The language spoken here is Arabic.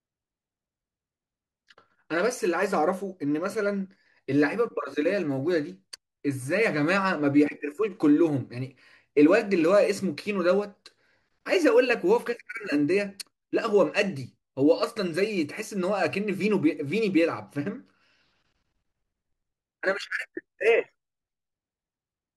انا بس اللي عايز اعرفه ان مثلا اللعيبه البرازيليه الموجوده دي ازاي يا جماعه ما بيحترفوش كلهم يعني الواد اللي هو اسمه كينو دوت عايز اقول لك وهو في كاس العالم للانديه لا هو مأدي هو اصلا زي تحس ان هو اكن فينو بي... فيني بيلعب فاهم انا مش عارف